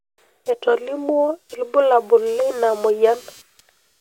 Etolimuo ilbulabul leina moyian.